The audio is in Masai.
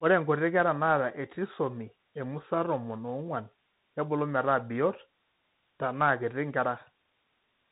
Ore inkuti kera naata etrisomy emusa tomon oong'uan kebulu metaa biot, tanaa kiti, inkera.